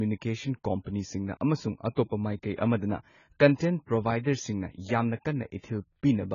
telecommunication ꯀꯝꯄꯦꯅꯤꯁꯤꯡꯅ, ꯑꯃꯁꯨꯡ ꯑꯇꯣꯞꯄ ꯃꯥꯌꯀꯩ ꯑꯃꯗꯅ ꯀꯟꯇꯦꯟꯇ ꯄ꯭ꯔꯣꯚꯥꯏꯗꯔꯁꯤꯡꯅ ꯌꯥꯝꯅ ꯀꯟꯅ ꯏꯊꯤꯜ ꯄꯤꯅꯕ